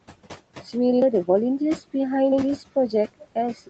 similarly the volunteers behind this project as